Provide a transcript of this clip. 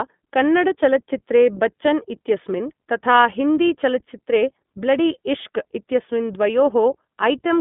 कन्नड चलच्चित्रे बच्चन् इत्यस्मिन्, तथा हिन्दी चलच्चित्रे ब्लडी इश्श्क् इत्यस्मिन् द्वयोः ऐटम्